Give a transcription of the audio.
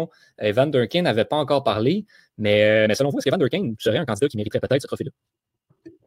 euh, Der Kane n'avait pas encore parlé, mais, euh, mais selon vous, est-ce que Der Kane serait un candidat qui mériterait peut-être ce trophée-là?